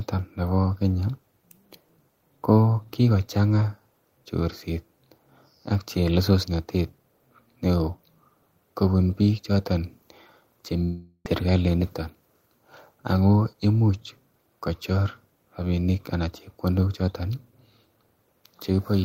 noton nebo Kenya ko kikochang'a chorset ak chelesosnatet neo. Kobun bik choton che sirkalit nito Ako imuch kochor rabinik choton chekiboisien